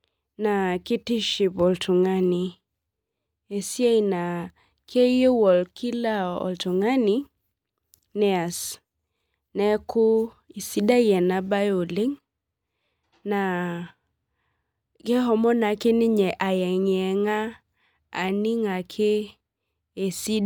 na kitiship oltungani esiai na keyieu kila oltungani neas neaku kesidai enabae oleng na keshomo ake ninye aengianga aning esidai